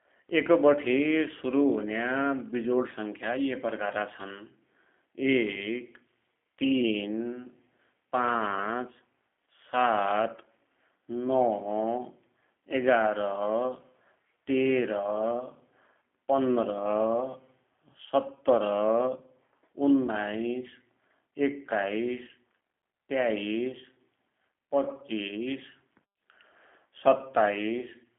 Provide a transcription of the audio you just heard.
एक बठे शुरु हुन्या विजोर संख्या ये प्रकारका छन्ः एक, तीन, पाचँ, सात, नौ एगार तेर पन्नर, सत्तर, उन्नाइस, एक्काइस, तेइस, पच्चिस, सत्ताइस,